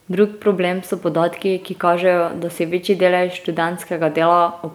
Drug problem so podatki, ki kažejo, da se večji delež študentskega dela